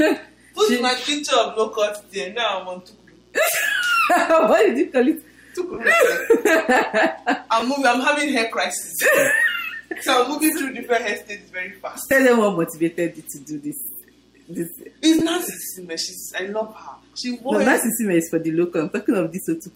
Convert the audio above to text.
Put she... my picture of low cuts there. Now I'm on Tukuru. Why did you call it Tukuru? I'm moving, I'm having hair crisis so moving through different hair stages very fast. Tell them what motivated you to do this. This is Nancy Sime. She's I love her. She wore. No, Nancy Sime is for the local. I'm talking of this Otukri.